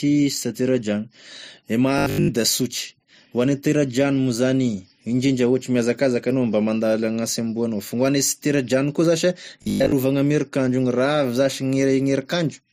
sy tantera-drano, gne mahavy an'io da sotry, ho ane tera-drano moa zany indrindra ohatry mihazakazaky anao mba mandala gn'asembohanao, fa ho ane sy tera-drano koa zasa hiarovagna amign'erikandro gny raha avy zashe gny erikandro,